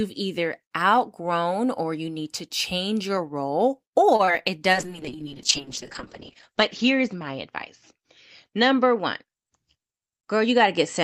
you've either outgrown or you need to change your role or it does mean that you need to change the company. But here is my advice. Number one, girl, you got to get